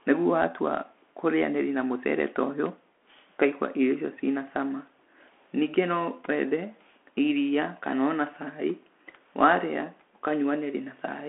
nĩguo watua kũrĩanĩri na mũcere ta ũyũ, ũkaigua irio icio cina cama, ningĩ nowethe iria kana ona cai, warĩa ũkanyuanĩria na cai